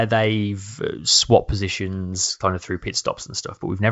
they've uh, swapped positions, kind of through pit stops and stuff, but we've never